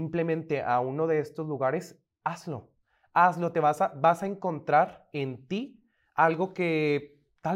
simplemente a uno de estos lugares, hazlo. Hazlo, te vas a, vas a encontrar en ti algo que tal